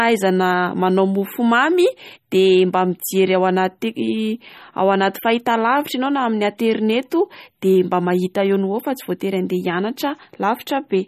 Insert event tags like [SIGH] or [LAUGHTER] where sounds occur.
fahaizana manao mofo mamy de mba mijery anaty [HESITATION] ao anaty fahitalavitra enao na aterineto de mba mahita eo no eo fa tsy voatery andeha hianatra alavitra be.